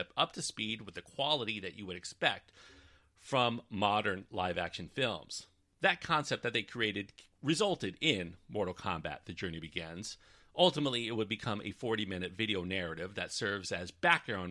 up to speed with the quality that you would expect from modern live action films. That concept that they created resulted in Mortal Kombat The Journey Begins. Ultimately, it would become a 40 minute video narrative that serves as background